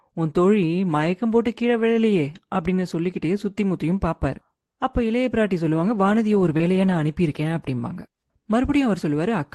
உன் தோழி மயக்கம் போட்டு கீழே விழலையே அப்படின்னு சொல்லிக்கிட்டே சுத்தி முத்தியும் பார்ப்பார் அப்போ இளைய பிராட்டி சொல்லுவாங்க வானதியை ஒரு வேலையை நான் அனுப்பியிருக்கேன் அப்படிம்பாங்க மறுபடியும் அவர் சொல்லுவார் அக்கா